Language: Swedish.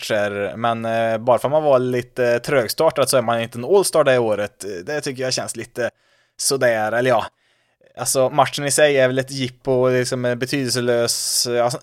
matcher. Men eh, bara för att man var lite eh, trögstartad så är man inte en All-star det året. Det tycker jag känns lite sådär, eller ja, Alltså matchen i sig är väl ett jippo, liksom en betydelselös alltså,